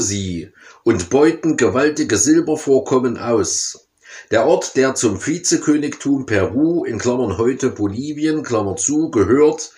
und beuten gewaltige Silbervorkommen aus. Der Ort, der zum Vizekönigtum Peru in Klammern (heute Bolivien) Klammer zu gehört,